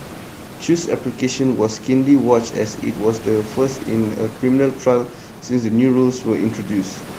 chew's application was keenly watched as IT was the first in A criminal trial since the new rules were introduced